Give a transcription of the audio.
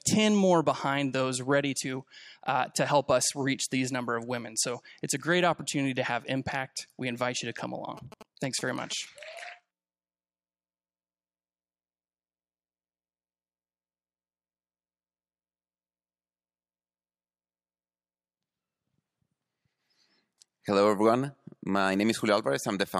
10 more behind those ready to, uh, to help us reach these number of women. So it's a great opportunity to have impact. We invite you to come along. Thanks very much. Hello, everyone. My name is Julio Alvarez. I'm the